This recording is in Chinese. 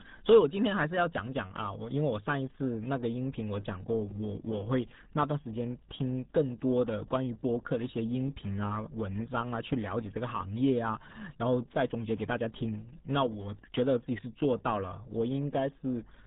所以，我今天还是要讲讲啊，我因为我上一次那个音频我讲过，我我会那段时间听更多的关于播客的一些音频啊、文章啊，去了解这个行业啊，然后再总结给大家听。那我觉得我自己是做到了，我应该是